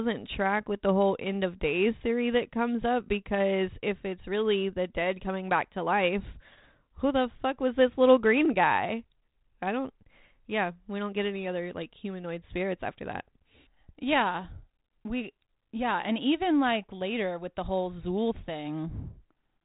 doesn't track with the whole end of days theory that comes up because if it's really the dead coming back to life, who the fuck was this little green guy? I don't yeah, we don't get any other like humanoid spirits after that. Yeah. We yeah, and even like later with the whole Zuul thing.